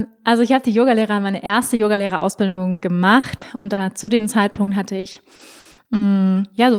also ich habe die Yogalehrer, meine erste Yogalehrerausbildung gemacht und da, zu dem Zeitpunkt hatte ich mh, mm, ja so